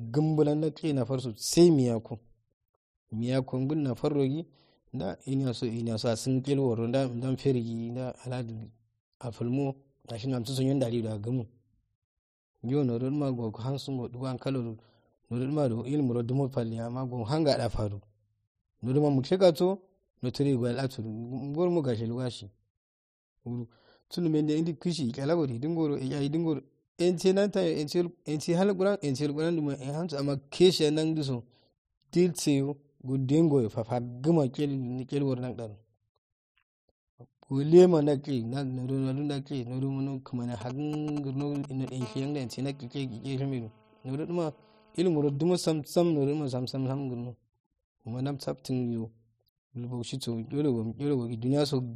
gnbulum nache nafurso sai miyanko miyanko kulnatar rugi ja ehni asun ehin aso chei worjo jadanferigiyi aajili afulmu ashin amsu so yiro jaliju agumo yonojo uma gohansum ojugo ankai oju moju uma ju ilamu nojumo bal liya amma ohan galafaju nojuma musheka so notodo el koyal also jum goro mulgashi uro sunjomenjeyel kishi chalago ijin goro el infingoro isinyen nantayyo isinyo inq iginyo eh han inquran isinyo juma eh hanso amma keshiy annanjiso jilseyo go jain goyo fafagma chel chelwojo nan fajo wolema jalche jannojo nojo jagche nodo nol kmani ahagjin grnol tnul ishiyanjatsi jag jieh dichi shimeju nodo juma ilumu ro jumo sam sam nojojuma sam sam mwlhamogrno homojamsaf tiyo mulbog shiso chologo un chologogi juniyaso